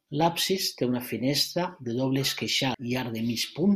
L'absis té una finestra de doble esqueixada i arc de mig punt